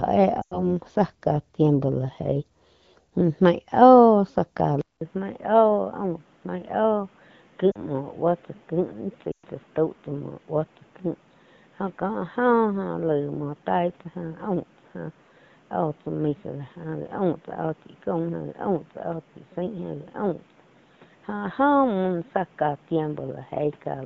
éh mu záh ká tiempo la jeí main óh záh cá laig main óh aum tsáh main óh. Kim muoh buo tsá kih ni tsaí tsá tau tsá muo buo tsáh jóh kó áh joh óh laig muo taí tsáh jo aum tsá óh tsá misa jóh aum tsá óh chí caum, aum tsá óh chí zain aum jó áhh joh muh zá ká tiempo la jeí ká